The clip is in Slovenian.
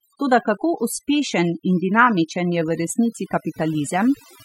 Toda kako uspešen in dinamičen je v resnici kapitalizem?